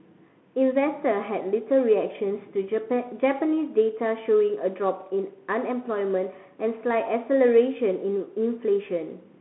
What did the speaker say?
investor had little reactions to Japan Japanese data showing a drop in unemployment and slight acceleration in inflation